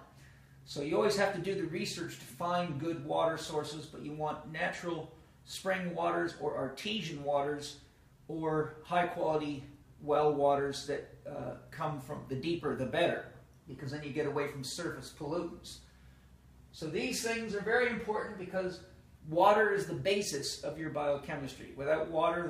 So you always have to do the research to find good water sources, but you want natural spring waters or artesian waters or high quality well waters that uh, come from the deeper the better because then you get away from surface pollutants. So these things are very important because water is the basis of your biochemistry. Without water,